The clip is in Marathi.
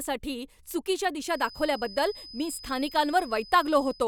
जाण्यासाठी चुकीच्या दिशा दाखवल्याबद्दल मी स्थानिकांवर वैतागलो होतो.